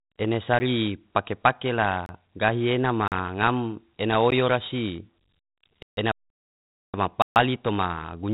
ene sari pake-pake la gahi ena ma ngam, ena oyo rasi ena ma pali toma